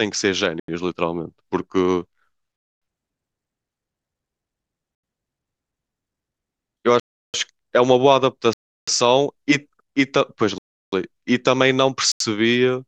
têm que ser génios, literalmente. Porque eu acho que é uma boa adaptação e, e, ta- pois, li. e também não percebia